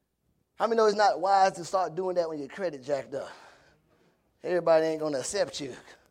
how many know it's not wise to start doing that when your credit jacked up? Everybody ain't gonna accept you